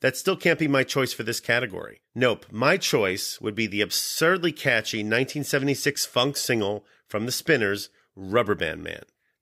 that still can't be my choice for this category. Nope, my choice would be the absurdly catchy 1976 funk single from The Spinners, Rubber Band Man.